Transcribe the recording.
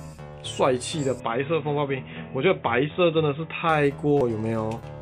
帅气的白色风暴兵。我觉得白色真的是太过有没有？